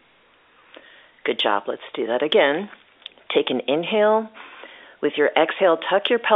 Good job. Let's do that again. Take an inhale. With your exhale, tuck your